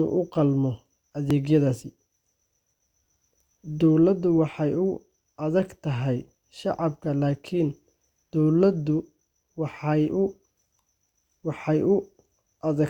u qalmo adeeggaas. Dowladdu waxay u